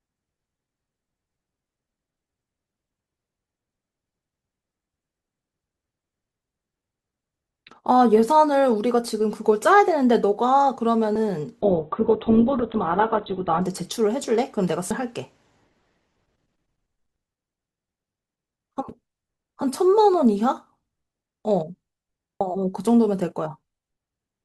아, 예산을 우리가 지금 그걸 짜야 되는데, 너가 그러면은, 어, 그거 정보를 좀 알아가지고 나한테 제출을 해줄래? 그럼 내가 승인을 할게. 한 천만 원 이하? 어, 어, 어, 그 정도면 될 거야.